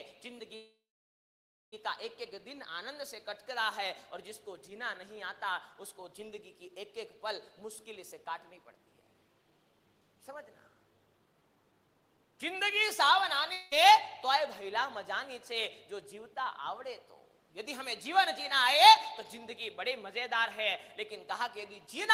जिंदगी का एक एक दिन आनंद से कटकता है और जिसको जीना नहीं आता उसको जिंदगी की एक एक पल मुश्किल से काटनी पड़ती है समझना जिंदगी आनी छे तो आए भैला मजानी छे जो जीवता आवड़े तो यदि हमें जीवन जीना आए तो जिंदगी बड़े मजेदार है लेकिन कहा कि यदि जीना